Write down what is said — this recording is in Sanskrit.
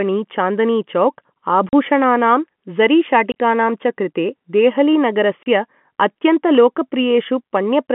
चान्दनी चौक्, आभूषणानाम्, ज़री शाटिकानां च कृते देहलीनगरस्य अत्यन्तलोकप्रियेषु